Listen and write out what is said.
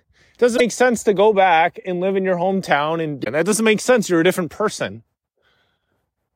doesn't make sense to go back and live in your hometown and That doesn't make sense. You're a different person.